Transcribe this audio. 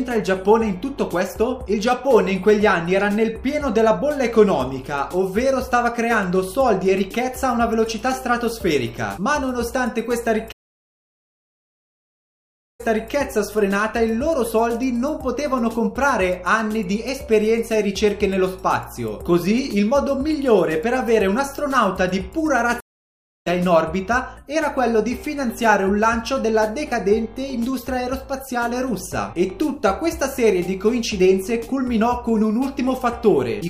il Giappone in tutto questo? Il Giappone in quegli anni era nel pieno della bolla economica, ovvero stava creando soldi e ricchezza a una velocità stratosferica, ma nonostante questa ricchezza sfrenata i loro soldi non potevano comprare anni di esperienza e ricerche nello spazio. Così il modo migliore per avere avere un astronauta di pura razza in orbita era quello di finanziare un lancio della decadente industria aerospaziale russa. E tutta questa serie di coincidenze culminò con un ultimo fattore, i